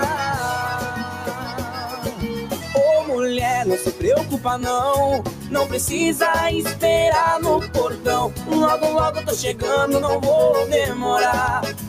Ô oh, mulher, não se preocupa não Não precisa esperar tô chegando, não vou demorar.